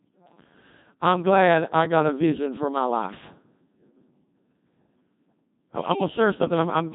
I'm glad I got a vision for my life. I'm going to share something. I'm, I'm,